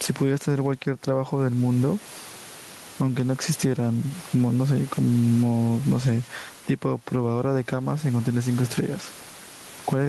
si pudieras tener cualquier trabajo del mundo, aunque no existieran, como, no sé, como, no sé, tipo probadora de camas en hoteles cinco estrellas, ¿cuál